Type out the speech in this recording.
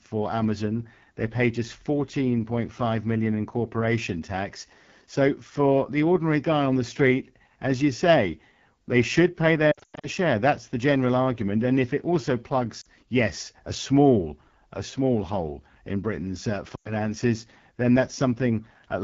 for Amazon. They pay just 14.5 million in corporation tax. So for the ordinary guy on the street, as you say, they should pay their fair share. That's the general argument. And if it also plugs, yes, a small, a small hole in Britain's uh, finances, then that's something at